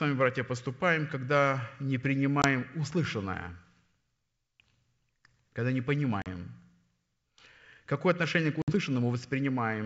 вами, братья, поступаем, когда не принимаем услышанное? Когда не понимаем? Какое отношение к услышанному воспринимаем?